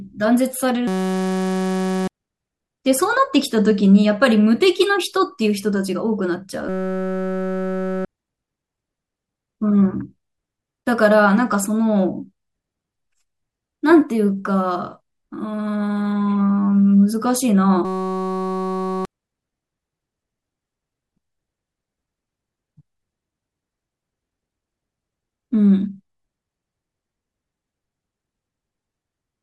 断絶されるで、そうなってきた時に、やっぱり無敵の人っていう人たちが多くなっちゃうん。だから、なんかその、なんていうか、うーん、難しいな。うん。